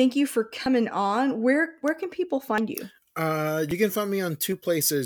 thank you for coming on. Where where can people find you? Uh, you can find me on two places.